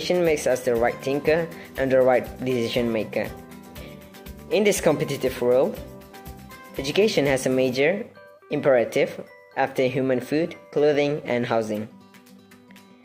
makes us the right thinker and the right decision maker. In this competitive world, education has a major imperative after human food, clothing, and housing.